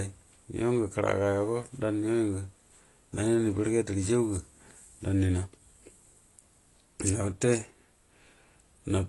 nnanani burgedu rə jjau gə danninra ga wate